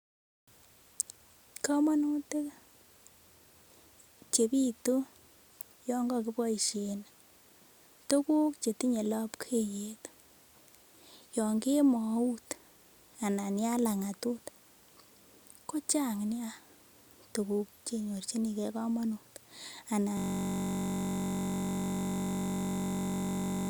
Kamanutik chebituyangagibaishen tuguk chetinye lapkeiyet yangemaut anan ya langatut kochang nei tugu chebarchinigei kamanut anan